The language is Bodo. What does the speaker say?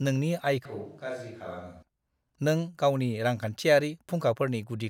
नोंनि आयखौ गाज्रि खालामो? नों गावनि रांखान्थियारि फुंखाफोरनि गुदिखौ